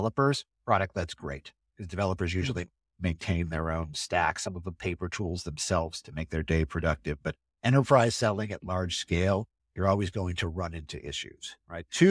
developers, product that's great because developers mm. usually maintain their own stack, some of the paper tools themselves to make their day productive. But enterprise selling at large scale, you're always going to run into issues, right?